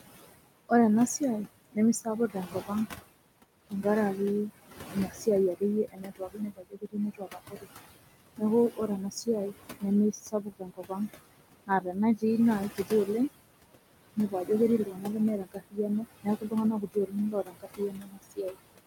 Ore ena siai nemesapuk tenkop ang' tenkaraki ina siai ake yie e network inepu ajo keti network abori. Neeku ore ena siai nemesapuk tenkop ang' naa tenaa etii naa kiti oleng', inepu ajo ketii iltung'anak lemeeta enkariano neeku iltung'anak kutik oleng' loota enkariano ena siai.